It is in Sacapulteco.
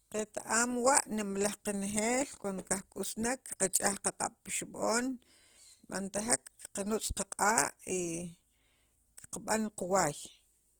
qet- am wa nemalaj qanejeel cuando kajk'usunek qach'aj qaq'ab' pi xib'on b'antajek qaqanutz' qaq'a' kab'an qawaay.